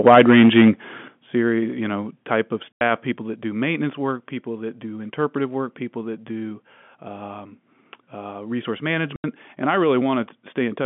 wide ranging series, you know, type of staff people that do maintenance work, people that do interpretive work, people that do um, uh, resource management. And I really want to stay in touch